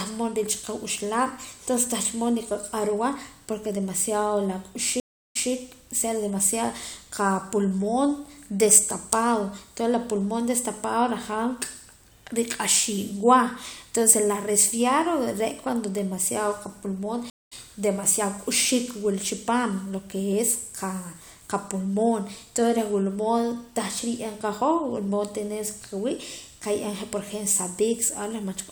nri'la cha quxlaam entonces tah cha mood ni qaq'orwa porque demasiado la k'uxiik demasiado qapulmon destapado entonces la pulmon destapado qajaam riq'axiim wa entonces la resfriado re' cuando demasiado qapulmon demasiado k'uxiik wila chipaam lo que es qapulmon entonces reh wula mood tah cha ri'ye'eem qahoj qaye'eem sa vicks